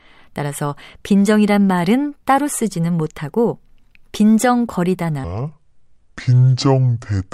따라서 빈정이란 말은 따로 쓰지는 못하고 빈정거리다나 빈정대다